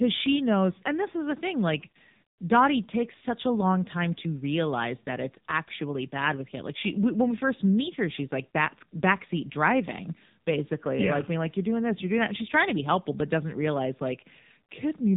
she knows, and this is the thing. Like Dottie takes such a long time to realize that it's actually bad with Kit. Like she when we first meet her, she's like back backseat driving, basically, yeah. like being like you're doing this, you're doing that. She's trying to be helpful, but doesn't realize like kid needs